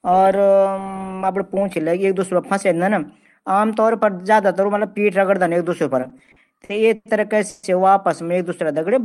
और पूंछ एक दूशर मा फंसदन आमतौर पर बिरला आपस मा एक दूशर पर